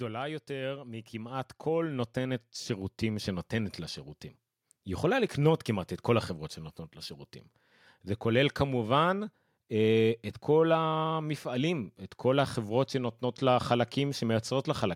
גדולה יותר מכמעט כל נותנת שירותים שנותנת לה שירותים. היא יכולה לקנות כמעט את כל החברות שנותנות לה שירותים. זה כולל כמובן אה, את כל המפעלים, את כל החברות שנותנות לה חלקים, שמייצרות לה חלקים.